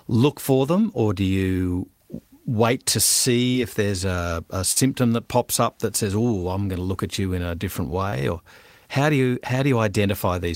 look for them or do you wait to see if there's a, a symptom that pops up that says, oh, I'm going to look at you in a different way? Or how do you how do you identify these